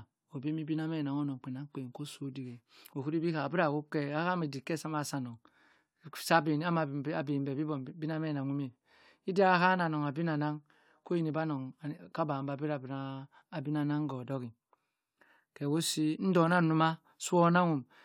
obenibe biname nanghonong kpienangkpien kpien ko so ddik ohunibe ko abirawhokeh ahamah iddik seh sama sah anong, a bamy beh si bong binamehknawhome idah ha anong abinang koyini bi anong ka binang ko dokeh kewose nddonah duma swonanghum